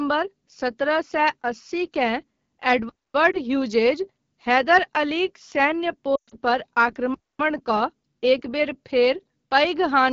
सत्रह सए अस्सी केँ एडवर्ड ह्यूजेज हैदर अलीक सैन्य पोत पर आक्रमण कऽ एक बेर फेर पैघ हानि